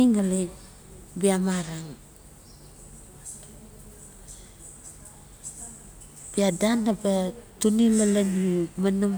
ngali bia mareng, bia dan naba turi lalan u ma num